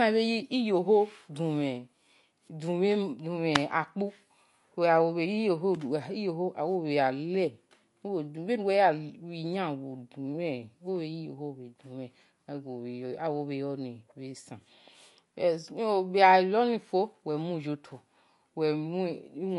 ebhe ye iyo-kho dumhen, bhe nuwe ya ye iyan dumhen, uwi bhe ye iyokho du-mhen, uwe gha luo-ni fo ume muyo to, uwe mu